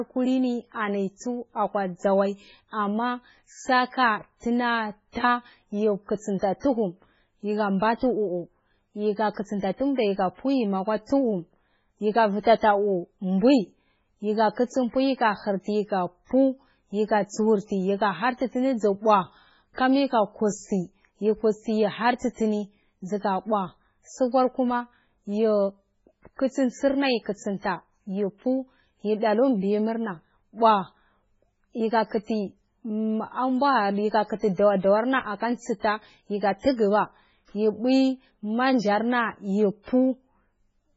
harkulinini tsu akwa djawai ama saka tuna tayi kutsunta tuhum yi kambati uwuyi ka tunda yika pwi yimi akwa tuhum yika vwiti atauwu ka mbwi yika kitsi mpwi yika hurti yika pu yika tsuhurtiyi ka harti dzuka pwa koma yika kustsi yi tusti yihorti tuni kama ajuka pwa sukwar kuma yi kitsi nstir na yika kitsinta yi ka pu yi dalu mbimarna pwa yi ka kiti ambwarna yihakiti dawar ha aka ntsita yika tuguba yi pwi manjarna